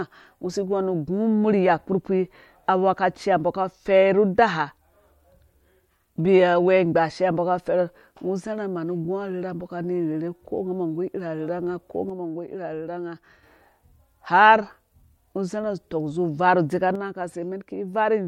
ungo si iguɔ umurya kpurkpi. awakaci ha. umbɔ aka afɛyi nu uda ha awɛ ingbaashe umbo aka afɛr ungo uzarha manu ugu arherha umbɔ kani irherhe ko ungamɔ nggu iri arherhanga ko ungamɔ nggu iri arherhanga ko ungamɔ bggu iri. arherhanga harungo uzarha utɔng uzi uvar idzeka anang kase umɛn ki ivar